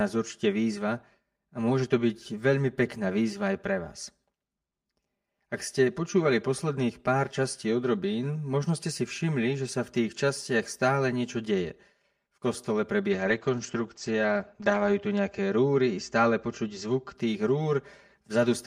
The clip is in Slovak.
nás určite výzva a môže to byť veľmi pekná výzva aj pre vás. Ak ste počúvali posledných pár častí odrobín, možno ste si všimli, že sa v tých častiach stále niečo deje. V kostole prebieha rekonštrukcia, dávajú tu nejaké rúry, stále počuť zvuk tých rúr, Vzadu